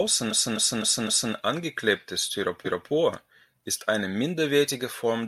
außen angeklebtes Styropor ist eine minderwertige Form